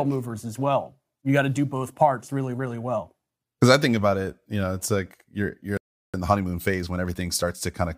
movers as well. You got to do both parts really really well. Because I think about it, you know, it's like you're you're in the honeymoon phase when everything starts to kind of